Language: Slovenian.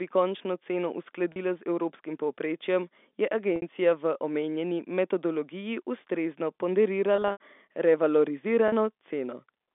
bi končno ceno uskladila z evropskim povprečjem, je agencija v omenjeni metodologiji ustrezno ponderirala revalorizirano ceno.